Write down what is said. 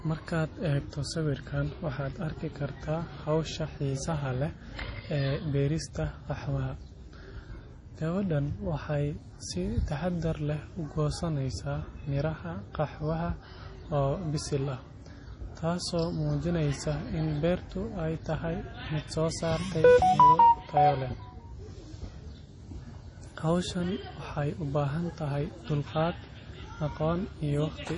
Markaad eegto sawirkan, waxaad arki kartaa hawsha xiisaha leh ee beerista qaxwaha. Gabadhan waxay si taxaddar leh u goosanaysaa miraha qaxwaha oo bisil ah, taasoo muujineysa in beertu ay tahay mid soo saartay miro tayo leh. Hawshan waxay u baahan tahay dulqaad, aqoon, iyo waqti